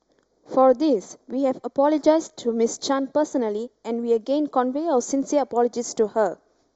for this we have apologised to Miss Chan personally and we again convey our sincere apologies to her